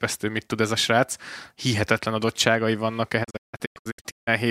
elképesztő, mit tud ez a srác. Hihetetlen adottságai vannak ehhez a játékhoz, és 17